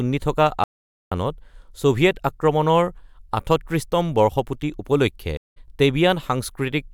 চুন্নী থকা আফগানিস্তানত, ছোভিয়েট আক্ৰমণৰ ৩৮তম বৰ্ষপুৰ্তি উপলক্ষে টেবিয়ান সাংস্কৃতিক